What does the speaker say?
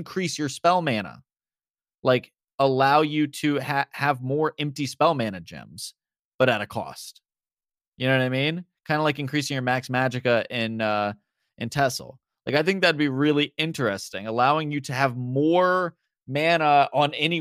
increase your spell mana, like allow you to ha- have more empty spell mana gems, but at a cost. You know what I mean? Kind of like increasing your max magica in uh, in Tesla. Like I think that'd be really interesting, allowing you to have more mana on any